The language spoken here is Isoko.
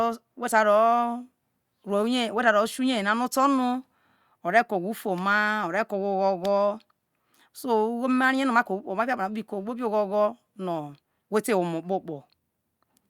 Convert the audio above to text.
wo ta ro si tho uye yena no to no ore ko whe ufuoma ore ko whe oghogho so ugho marie no oma jo akpu na kpobi ke owho kpobi oghogho no wo te wo omakpokpo